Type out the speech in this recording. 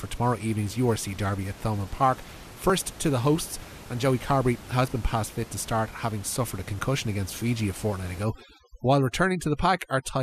for tomorrow evening's URC derby at Thomond Park. First to the hosts, and Joey Carbery has been past fit to start, having suffered a concussion against Fiji a fortnight ago. While returning to the pack are Tadhg